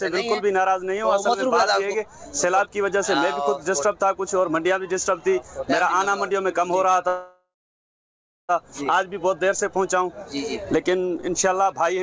तो नाराज नहीं तो बिल्कुल भी नाराज नहीं हूँ तो सैलाब की वजह से मैं भी खुद डिस्टर्ब हाँ, था कुछ और मंडिया भी डिस्टर्ब थी हाँ, मेरा आना मंडियों में कम हो रहा था आज भी बहुत देर से पहुँचा हूँ लेकिन इनशाला भाई हैं